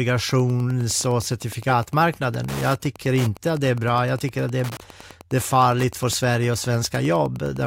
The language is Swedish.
obligations och certifikatmarknaden. Jag tycker inte att det är bra. Jag tycker att det är, det är farligt för Sverige och svenska jobb därför